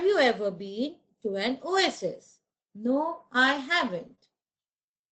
you ever been to an oasis? No, I haven't.